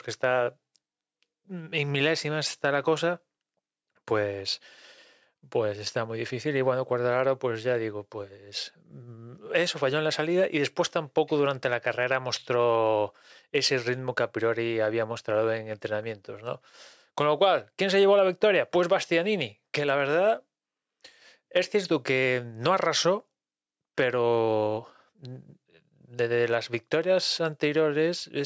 que está mm, en milésimas está la cosa, pues pues está muy difícil. Y bueno, Cuadraro, pues ya digo, pues mm, eso falló en la salida y después tampoco durante la carrera mostró ese ritmo que a priori había mostrado en entrenamientos, ¿no? Con lo cual, ¿quién se llevó la victoria? Pues Bastianini, que la verdad es cierto que no arrasó, pero desde las victorias anteriores,